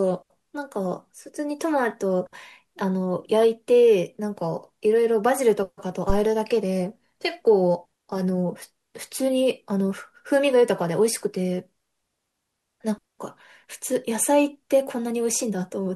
ど、なんか、普通にトマト、あの、焼いて、なんか、いろいろバジルとかと和えるだけで、結構、あの、ふ普通に、あの、ふ風味が豊かで美味しくて、なんか、普通、野菜ってこんなに美味しいんだと思っ